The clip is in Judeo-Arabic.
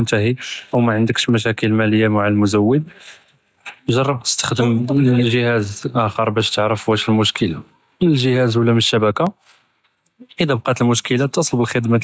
מנתהי או מענדכּש משאכּל מאליה מע אלמזוד, ג׳רב תסתעמל ג׳האז אכר באש תערף ואש אלמשכּל מן אלג׳האז ו לא מן אלשׁבּכּה, אלא בּקאת אלמשכּלה אתצאל ב־ח׳דמת